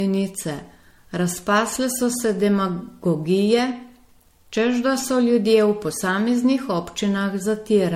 steklenice, razpasle so se demagogije, češ da so ljudje v posameznih občinah zatirani.